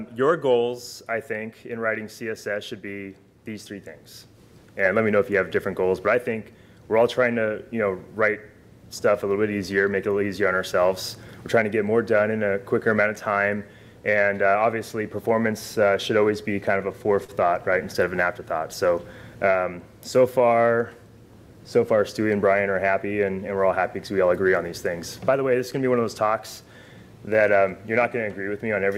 your goals, I think, in writing CSS should be these three things. And let me know if you have different goals, but I think we're all trying to, you know, write stuff a little bit easier, make it a little easier on ourselves. We're trying to get more done in a quicker amount of time. And uh, obviously, performance uh, should always be kind of a forethought, right, instead of an afterthought. So, um, so far, so far, Stewie and Brian are happy, and, and we're all happy because we all agree on these things. By the way, this is going to be one of those talks that um, you're not going to agree with me on